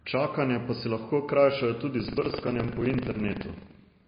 Čakanje pa si lahko krajšajo tudi z brskanjem po internetu.